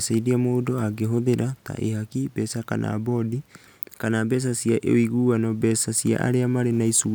iria mũndũ angĩhũthĩra, ta ihaki (mbeca kana bondi) kana mbeca cia ũiguano (mbeca cia arĩa marĩ na icunjĩ).